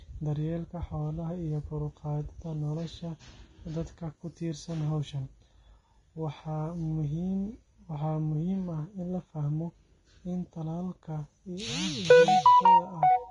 daryeelka xoolaha iyo kor u qaadida nolosha dadka ku tiirsan hawshan. Waxaa muhiim ah in la fahmo in tallaalka joogtada ah